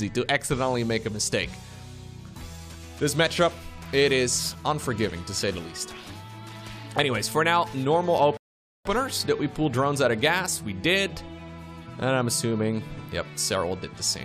to accidentally make a mistake. This matchup, it is unforgiving to say the least. Anyways, for now, normal openers. Did we pull drones out of gas? We did. And I'm assuming, yep, Serral did the same